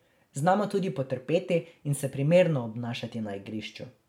Znamo tudi potrpeti in se primerno obnašati na igrišču.